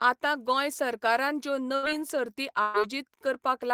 आतां गोंय सरकारान ज्यो नवीन सर्ती आयोजीत करपाक